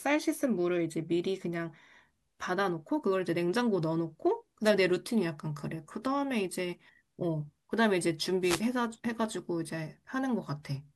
쌀 씻은 물을 이제 미리 그냥 받아놓고 그걸 이제 냉장고 넣어놓고 그다음에 내 루틴이 약간 그래. 그다음에 이제 어 그다음에 이제 준비해서 해가지고 이제 하는 것 같아.